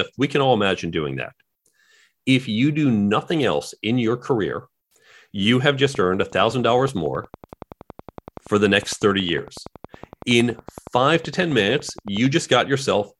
We can all imagine doing that. If you do nothing else in your career, you have just earned $1,000 more for the next 30 years. In five to 10 minutes, you just got yourself